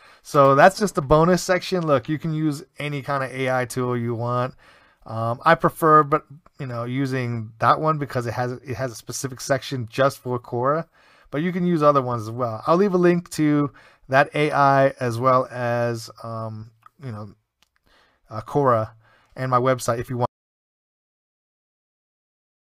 So that's just the bonus section. Look, you can use any kind of AI tool you want. Um, I prefer, but you know, using that one because it has it has a specific section just for Quora. But you can use other ones as well. I'll leave a link to that AI as well as um, you know uh, Quora and my website if you want